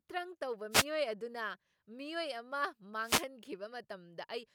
ꯃꯤꯇ꯭ꯔꯪ ꯇꯧꯕ ꯃꯤꯑꯣꯏ ꯑꯗꯨꯅ ꯃꯤꯑꯣꯏ ꯑꯃ ꯃꯥꯡꯍꯟꯈꯤꯕ ꯃꯇꯝꯗ ꯑꯩ